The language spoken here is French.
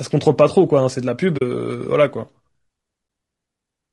se contrôle pas trop, quoi. hein, c'est de la pub, euh, voilà, quoi.